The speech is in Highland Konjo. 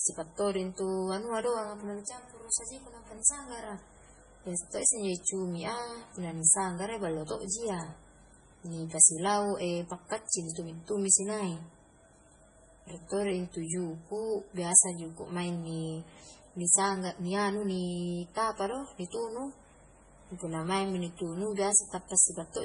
sipa' todo intu anua doang a punna ni campuru sajiku nampa ni sanggara, iya to isse injo cumi a, punna ni sanggarai, ballo to ji iya, ni pasilau pakkacci, ni tumi-tumisi naik, rie todo intu juku, biasa juku maing ni-ni sangga ni anu ni tapa do, ni tunu, punna maingmi ni tunu biasa tappa sipa' to'ji